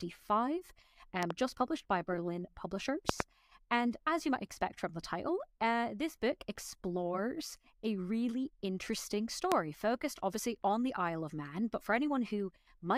um, just published by Birlinn Publishers. And as you might expect from the title, uh, this book explores a really interesting story, focused obviously on the Isle of Man. But for anyone who might